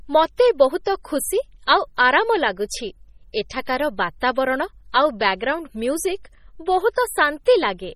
ମତେ ବହୁତ ଖୁସି ଆଉ ଆରାମ ଲାଗୁଛି, ଏଠାକାର ବାତାବରଣ ଆଉ ବ୍ୟାକ୍‌ଗ୍ରାଉଣ୍ଡ୍ ମ୍ୟୁଜିକ୍ ବହୁତ ଶାନ୍ତି ଲାଗେ।